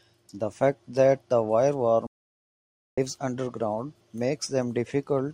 The fact that the wireworm lives underground makes them difficult